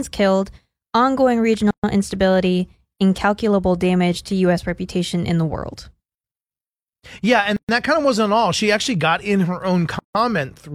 killed, ongoing regional instability, incalculable damage to U.S. reputation in the world. Yeah, and that kind of wasn't all. She actually got in her own comment